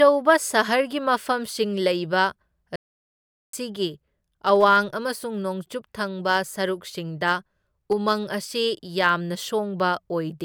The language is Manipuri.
ꯑꯆꯧꯕ ꯁꯍꯔꯒꯤ ꯃꯐꯝꯁꯤꯡ ꯂꯩꯕ ꯑꯁꯤꯒꯤ ꯑꯋꯥꯡ ꯑꯃꯁꯨꯡ ꯅꯣꯡꯆꯨꯞ ꯊꯪꯕ ꯁꯔꯨꯛꯁꯤꯡꯗ ꯎꯃꯪ ꯑꯁꯤ ꯌꯥꯝꯅ ꯁꯣꯡꯕ ꯑꯣꯏꯗꯦ꯫